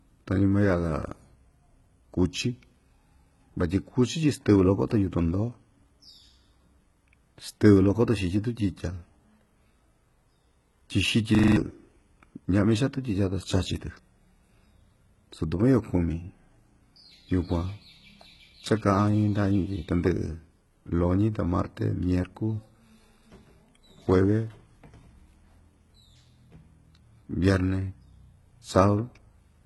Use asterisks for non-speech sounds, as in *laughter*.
tañi maya'a kuchi vatyi kuchí tyi stɨvɨ loko‑tɨ yutun ndoo stɨvɨ loko‑tun xityin tutyitya tyi'ixityi‑tɨ ña'mi cha'a tutyitya ta chachi‑tɨ su tu ma‑yoo kumi *noise* yukuan cha‑ka'in ndañi tyi tandɨ'ɨ loñi ta marte nerku jueve vierne, sauru.